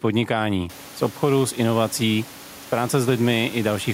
podnikání, z obchodu, s inovací, z práce s lidmi i dalších